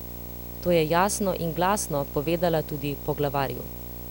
To je jasno in glasno povedala tudi poglavarju.